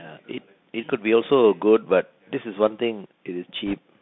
ya it it could be also a good but this is one thing it is cheap